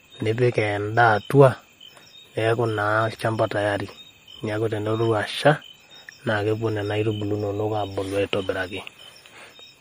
nipik endaa atua neeku naa olchamba tayari niaku tenelotu asha naa kepuo nena aitubulu inonok abulu aitobiraki